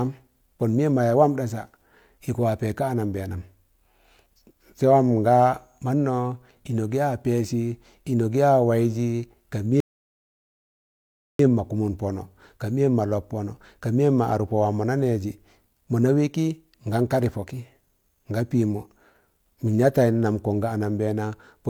pọn mịyẹn mọ yaz wam ɗasa, ịkọ wa pẹ ka anambẹẹna, sẹ wam nga mannọ ịnọ gị yan pẹsị, ịnọ gị ya waịzị ka mụyẹn mọ kụmụn pọnọ, ka mụyẹn mọ adụk pọ wam mọ na nẹẹjị, mọna wẹ kị ngam kadị, pọkị nga pịmọ minya tayin, ̣mam kọng ka anambẹẹna, pọn